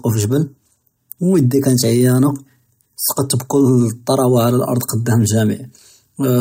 פאלג'בל וידי כאנת עיאנה סכּת בּכל טראווה עלא לארד אמאם לג'מיע הנא